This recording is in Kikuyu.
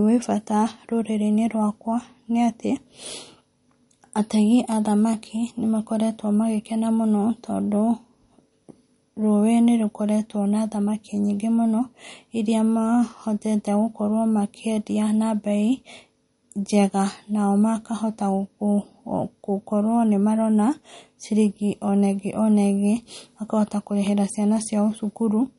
wĩ bata rũrĩrĩ-inĩ rwakwa, nĩatĩ ategi a thamaki nĩmakoretwo magĩkena mũno tondũ rũĩ nĩ rũkoretwo na thamaki nyingĩ mũno, iria mahotete gũkorwo makĩendia na bei njega na makahota gũkorwo nĩmarona ciringi ona ĩngĩ ona ĩngĩ makahota kũrĩhĩra ciana ciao cukuru